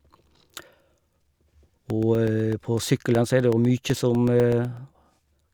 Og på sykkelen så er det jo mye som